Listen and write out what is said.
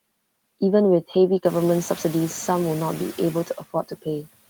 even with heavy government subsidies some will not be able to afford to pay